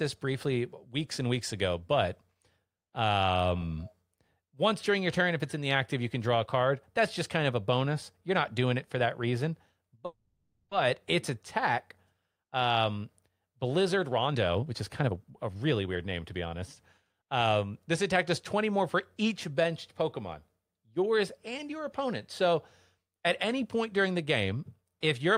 this briefly weeks and weeks ago, but um once during your turn, if it's in the active, you can draw a card. That's just kind of a bonus. You're not doing it for that reason but its attack, um, Blizzard Rondo, which is kind of a, a really weird name to be honest. Um, this attack does 20 more for each benched Pokemon, yours and your opponent. So at any point during the game, if your